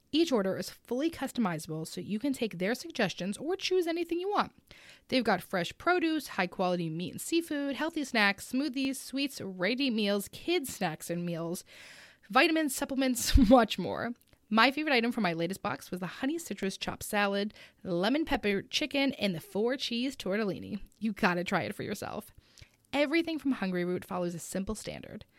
Each order is fully customizable, so you can take their suggestions or choose anything you want. They've got fresh produce, high quality meat and seafood, healthy snacks, smoothies, sweets, ready meals, kids' snacks and meals, vitamins, supplements, much more. My favorite item from my latest box was the honey citrus chopped salad, lemon pepper chicken, and the four cheese tortellini. You gotta try it for yourself. Everything from Hungryroot follows a simple standard